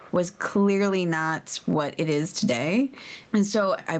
was clearly not what it is today. And so I